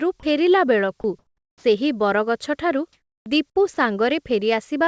ଫେରିଲା ବେଳକୁ, ସେହି ବରଗଛଠାରୁ ଦୀପୁ ସାଙ୍ଗରେ ଫେରିଆସିବାକୁ